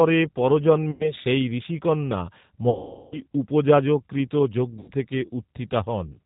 পরে পরজন্মে সেই ঋষিকন্যা উপযাজ কৃত যজ্ঞথেকে উত্থিতা হন